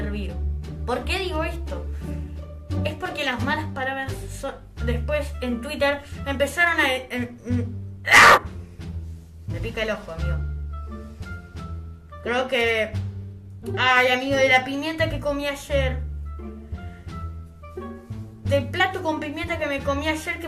servir. ¿Por qué digo esto? Es porque las malas palabras después en Twitter empezaron a... Me pica el ojo, amigo. Creo que... Ay, amigo, de la pimienta que comí ayer. Del plato con pimienta que me comí ayer que